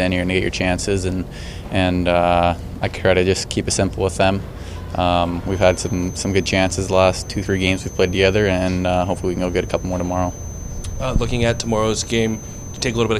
in. You're going to get your chances, and and uh, I try to just keep it simple with them. Um, we've had some some good chances the last two three games we've played together, and uh, hopefully we can go get a couple more tomorrow. Uh, looking at tomorrow's game, you take a little bit of